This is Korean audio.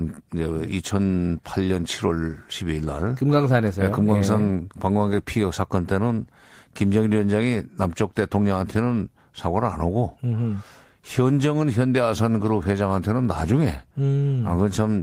이제 2008년 7월 12일 날. 금강산에서요. 네, 금강산 예. 관광객 피격 사건 때는 김정일 위원장이 남쪽 대통령한테는 사고를 안 오고, 현정은 현대아산그룹 회장한테는 나중에, 음. 아, 그건 참